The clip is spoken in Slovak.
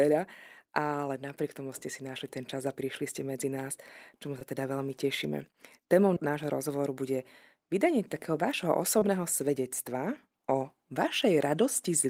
veľa, ale napriek tomu ste si našli ten čas a prišli ste medzi nás, čomu sa teda veľmi tešíme. Témou nášho rozhovoru bude vydanie takého vášho osobného svedectva o vašej radosti z